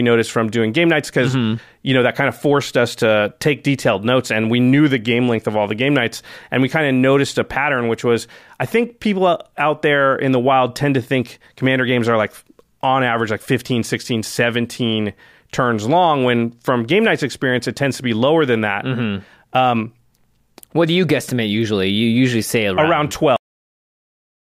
noticed from doing game nights because mm-hmm. you know that kind of forced us to take detailed notes and we knew the game length of all the game nights and we kind of noticed a pattern which was i think people out there in the wild tend to think commander games are like on average like 15 16 17 turns long when from game nights experience it tends to be lower than that mm-hmm. um, what do you guesstimate usually? You usually say around, around 12.